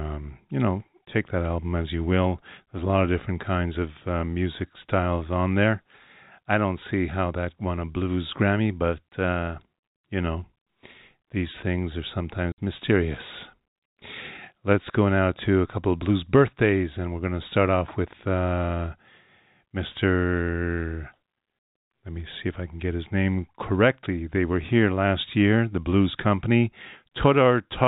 um, you know, take that album as you will. There's a lot of different kinds of uh, music styles on there. I don't see how that won a blues Grammy, but, uh, you know, these things are sometimes mysterious. Let's go now to a couple of blues birthdays, and we're going to start off with uh, Mr let me see if I can get his name correctly. They were here last year, the blues company, Todor